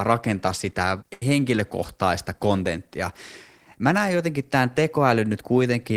rakentaa sitä henkilökohtaista kontenttia, Mä näen jotenkin tämän tekoälyn nyt kuitenkin